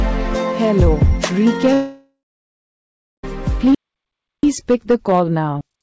Hello, Rikesh Please pick the call now.